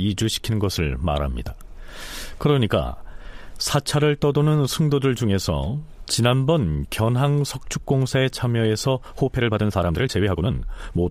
이주시키는 것을 말합니다. 그러니까 사찰을 떠도는 승도들 중에서 지난번 견항 석축공사에 참여해서 호패를 받은 사람들을 제외하고는 모두